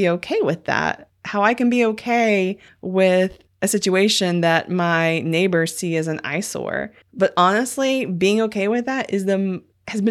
okay with that, how I can be okay with a situation that my neighbors see as an eyesore. But honestly, being okay with that is the has been